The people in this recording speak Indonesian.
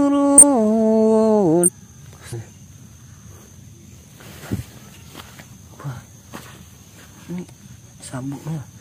menurun Wah, ini sabuknya